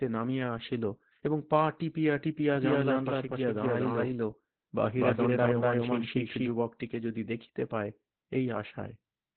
নামিয়া আসিল এবং পা টিপিয়া টিপিয়া জানলার পাশে গিয়া দাঁড়াইল বাহিরে দণ্ডায়মান সেই শিখ যুবকটিকে যদি দেখিতে পায় এই আশায়